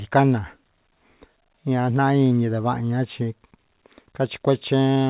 mexicana ñaa naan iñi ndavaha ña chi cachi cuehe chi